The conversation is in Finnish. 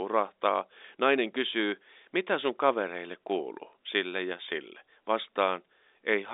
hurahtaa. Nainen kysyy, mitä sun kavereille kuuluu, sille ja sille. Vastaan, ei